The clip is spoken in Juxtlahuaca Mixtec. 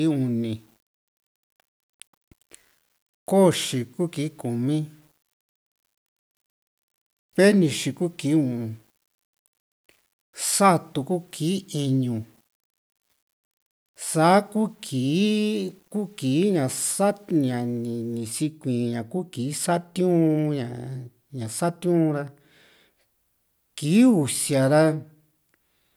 uni koxi kuu kii kumi venixi kuu kii u´un satu kuu kii iñu saa kuu kii ku kii ña sa ña ni ni sikui ñaku kii satiu´n ña ña satiu´n ra kii usia ra